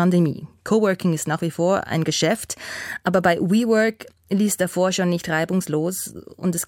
Pandemie. Coworking ist nach wie vor ein Geschäft, aber bei WeWork ließ davor schon nicht reibungslos und es